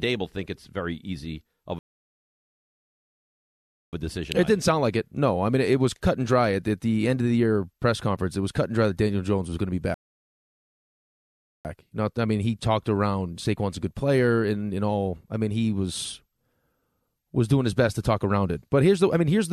Daboll think it's very easy of a decision. It either. didn't sound like it. No, I mean it was cut and dry at, at, the end of the year press conference. It was cut and dry that Daniel Jones was going to be back. Not, I mean he talked around Saquon's a good player and and all. I mean he was was doing his best to talk around it. But here's the I mean here's